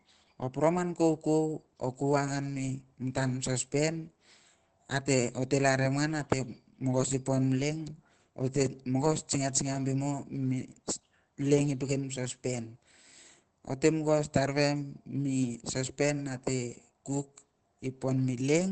opore man koukou ogeng me matna sospen ote laring ngan ate mogos ipon mi leng